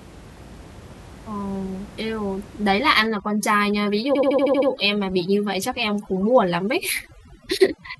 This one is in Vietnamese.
Ờ, yêu. Đấy là anh là con trai nha. Ví dụ em mà bị như vậy chắc em cũng buồn lắm ấy